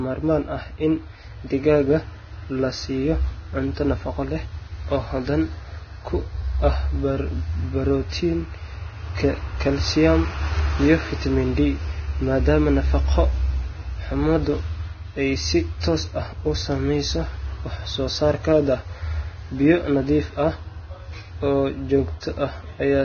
maarmaan ah in digaagga la siiyo cunto nafaqo leh oo hodan ku ah borotiin, kalsiyum, iyo vitamin D, maadaama nafaqo-xumadu ay si toos ah u saameyso wax-soo-saarkooda. Biyo nadiif ah oo joogto ah ayaa